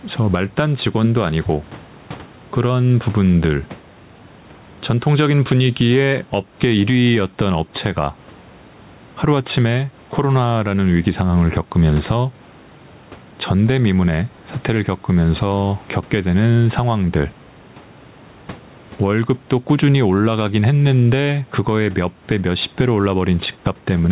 저 말단 직원도 아니고 그런 부분들 전통적인 분위기의 업계 1위였던 업체가 하루아침에 코로나라는 위기 상황을 겪으면서 전대미문의 사태를 겪으면서 겪게 되는 상황들. 월급도 꾸준히 올라가긴 했는데 그거에 몇 배, 몇십 배로 올라버린 집값 때문에